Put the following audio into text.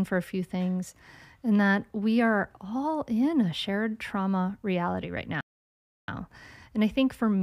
for a few things and that we are all in a shared trauma reality right now. And I think for